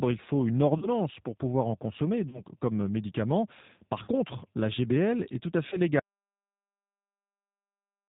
il faut une ordonnance pour pouvoir en consommer, donc comme médicament. Par contre, la GBL est tout à fait légale.